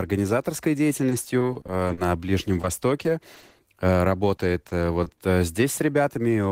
организаторской деятельностью э, на Ближнем Востоке э, работает э, вот здесь с ребятами. Он